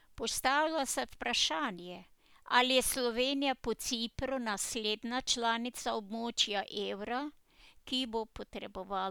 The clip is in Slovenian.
Postavlja se vprašanje, ali je Slovenija po Cipru naslednja članica območja evra, ki bo potrebovala